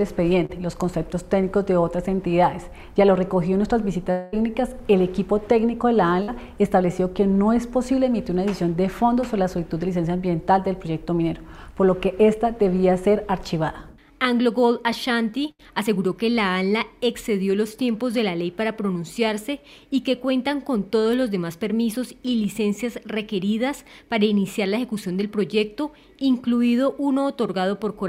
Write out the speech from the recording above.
expediente, los conceptos técnicos de otras entidades y a lo recogido en nuestras visitas técnicas, el equipo técnico de la ANLA estableció que no es posible emitir una decisión de fondo sobre la solicitud de licencia ambiental del proyecto minero, por lo que esta debía ser archivada. Anglo Gold Ashanti aseguró que la ANLA excedió los tiempos de la ley para pronunciarse y que cuentan con todos los demás permisos y licencias requeridas para iniciar la ejecución del proyecto, incluido uno otorgado por